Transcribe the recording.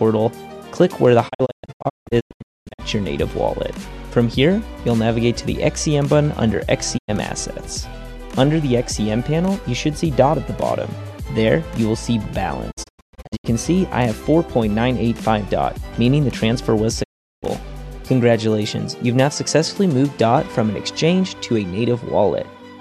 portal, click where the highlighted box is and connect your native wallet. From here, you'll navigate to the XCM button under XCM Assets. Under the XCM panel, you should see DOT at the bottom. There, you will see Balance. As you can see, I have 4.985 DOT, meaning the transfer was successful. Congratulations, you've now successfully moved DOT from an exchange to a native wallet.